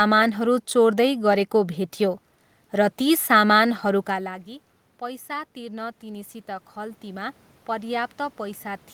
सामानहरू चोर्दै गरेको भेटियो र ती सामानहरूका लागि पैसा तिर्न तिनीसित खल्तीमा पर्याप्त पैसा थिएन।